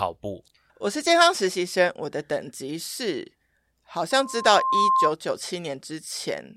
步。我是健康实习生，我的等级是好像知道一九九七年之前